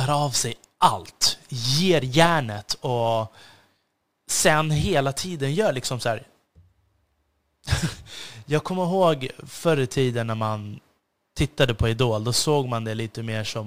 av sig allt, ger järnet och sen hela tiden gör liksom så här. Jag kommer ihåg förr i tiden när man tittade på Idol, då såg man det lite mer som